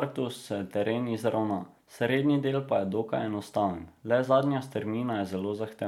se teren izravna, srednji del pa je dokaj enostaven, le zadnja strmina je zelo zahtevna.